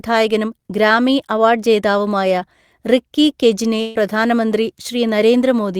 സംവിധായകനും Grammy award ജേതാവുമായ Ricky കെജിനെ പ്രധാനമന്ത്രി ശ്രീ നരേന്ദ്ര മോദി